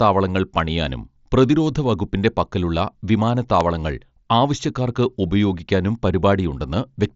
പണിയാനും പ്രതിരോധ വകുപ്പിന്റെ പക്കലുള്ള വിമാനത്താവളങ്ങൾ ആവശ്യക്കാർക്ക് ഉപയോഗിക്കാനും പരിപാടിയുണ്ടെന്ന്